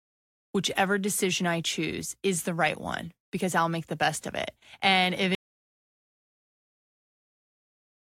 Whichever decision I choose is the right one because I'll make the best of it. And if detour,